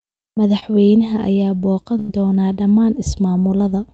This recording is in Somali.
Madaxweynaha ayaa booqan doona dhammaan ismaamulada.